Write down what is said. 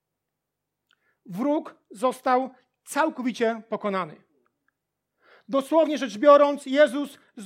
wróg został całkowicie pokonany. Dosłownie rzecz biorąc, Jezus